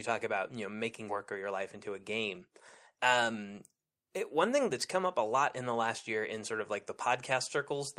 talk about you know making work or your life into a game, um, it, one thing that's come up a lot in the last year in sort of like the podcast circles